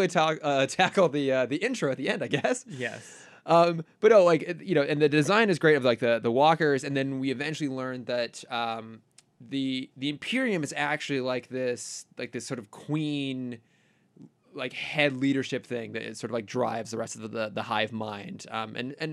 talk, uh, tackle the uh, the intro at the end, I guess. Yes. Um, but no, like you know, and the design is great of like the the walkers, and then we eventually learned that um, the the Imperium is actually like this like this sort of queen like head leadership thing that sort of like drives the rest of the the hive mind, um, and and